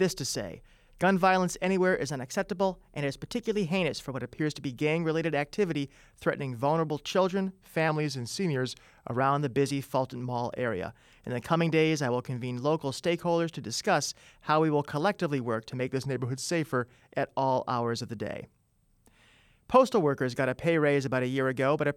this to say Gun violence anywhere is unacceptable, and it is particularly heinous for what appears to be gang related activity threatening vulnerable children, families, and seniors around the busy Fulton Mall area. In the coming days, I will convene local stakeholders to discuss how we will collectively work to make this neighborhood safer at all hours of the day. Postal workers got a pay raise about a year ago, but